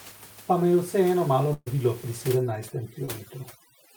Pa me je vseeno malo navilo pri sedemnajstem kilometru.